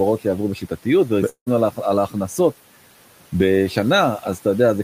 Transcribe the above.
שיעברו בשיטתיות, והסתכלנו על, על ההכנסות בשנה, אז אתה יודע, זה